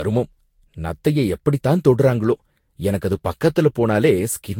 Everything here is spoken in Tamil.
கருமம்! நத்தைய எப்படித்தான் தொடுறாங்களோ, எனக்கு அது பக்கத்துல போனாலே